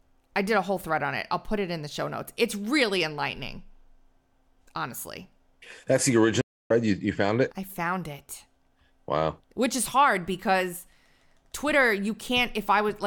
I did a whole thread on it. I'll put it in the show notes. It's really enlightening, honestly. That's the original thread. You, you found it? I found it. Wow. Which is hard because Twitter, you can't, if I was